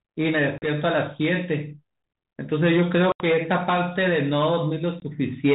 y me despierto a las 7. Entonces yo creo que esta parte de no dormir lo suficiente